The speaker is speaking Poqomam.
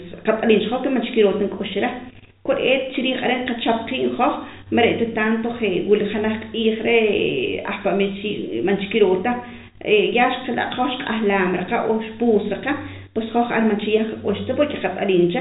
qat'aliim cha hoj ke man cha kiroo ta nk'uxara kore'eet chiriij are' nqachap qiib' hoj manre' ta tanto je' wula janaj q'iij reh ahpa' meer chii' man cha kiroo ta ya xqa'la' qa hoj xq'ahlaam ra qa o xpuusra qa pues hoj ja'ar man cha yah nqak'ux ta porke qat'alim cha